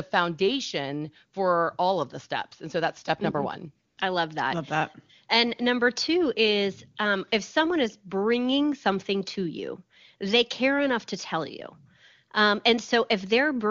foundation for all of the steps. And so that's step number mm-hmm. one. I love that. Love that. And number two is um, if someone is bringing something to you, they care enough to tell you. Um, and so if they're